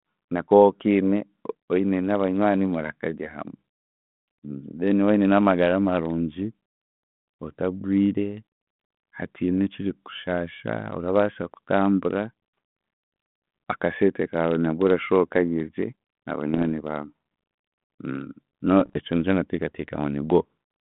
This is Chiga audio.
nako w'okiine oine n'abanywani murakarya hamwe then woine n'amagara marungi, otagwire, hatiine ekirikukushaasha, orabaasa kutambura, akaseete kaawe nabwe orashuba okarye gye na banywani baawe, ekyo nikyo ndateekateeka ngu nigo,